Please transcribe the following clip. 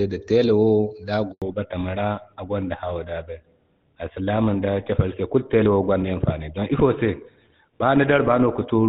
da tela wo da go gamara agwanda hawu daabay. Alsilama da kefari se kulu seno tele wo gwanda imfani, don ifo se, ni dii bani darbayay no tooru